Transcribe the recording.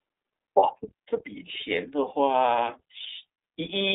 哇，这笔钱的话，一